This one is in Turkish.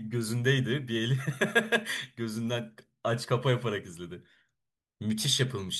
gözündeydi. Bir eli gözünden aç kapa yaparak izledi. Müthiş yapılmış.